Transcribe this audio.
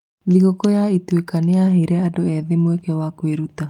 Thigũkũ ya Ituĩka nĩ yaheire andũ ethĩ mweke wa kwĩruta.